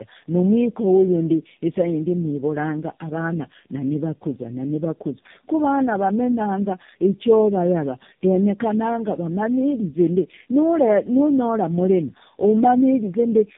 numwiko uyu ndi isahindi mwivuranga vana nanivakuza, na nivakuza. Ku vana vamenyanga ichova yava genyekana vamanyirize ndi nunyora murina, umanyirize ndi